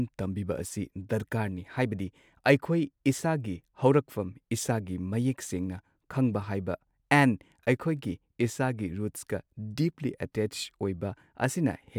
ꯇꯝꯕꯤꯕ ꯑꯁꯤ ꯗꯔꯀꯥꯔꯅꯤ ꯍꯥꯏꯕꯗꯤ ꯑꯩꯈꯣꯏ ꯏꯁꯥꯒꯤ ꯍꯧꯔꯛꯐꯝ ꯏꯁꯥꯒꯤ ꯃꯌꯦꯛ ꯁꯦꯡꯅ ꯈꯪꯕ ꯍꯩꯕ ꯑꯦꯟ ꯑꯩꯈꯣꯏꯒꯤ ꯏꯁꯥꯒꯤ ꯔꯨꯠꯁꯀ ꯗꯤꯞꯂꯤ ꯑꯇꯦꯆ ꯑꯣꯏꯕ ꯑꯁꯤꯅ